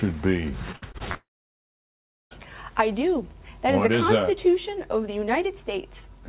should be. I do. That what is the Constitution of the United States.